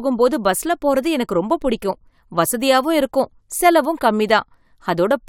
போகும்போது பஸ்ல போறது எனக்கு ரொம்ப பிடிக்கும். வசதியாவும் இருக்கும், செலவும் கம்மி தான், அதோட